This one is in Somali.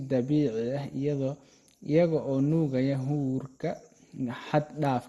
dabiici ah iyagoo nuugaya huurka xad dhaafka